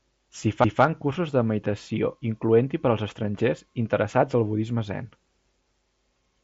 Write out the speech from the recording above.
S'hi fan cursos de meditació incloent-hi per als estrangers interessats el budisme zen.